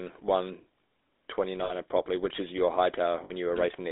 one 29er properly, which is your Hightower when you were mm. racing the